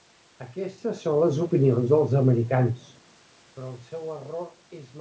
Aquestes són les opinions dels americans; però el seu error és